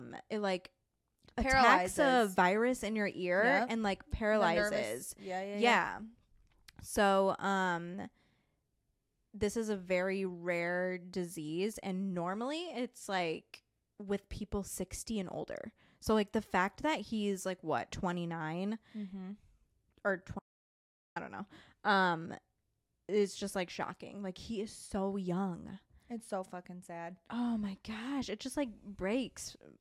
it like paralyzes. attacks a virus in your ear and like paralyzes yeah yeah, yeah yeah so um this is a very rare disease and normally it's like with people 60 and older. So like the fact that he's like what, 29 mm-hmm. or 28, don't know. Um it's just like shocking. Like he is so young. It's so fucking sad. Oh my gosh, it just like breaks.